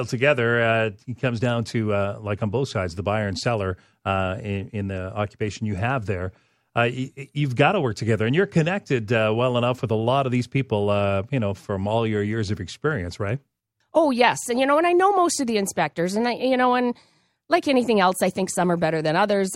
together, uh, it comes down to uh, like on both sides, the buyer and seller uh, in, in, the occupation you have there. Uh, y- you've got to work together, and you're connected uh, well enough with a lot of these people, uh, you know, from all your years of experience, right? Oh yes, and you know, and I know most of the inspectors, and I, you know, and like anything else, I think some are better than others.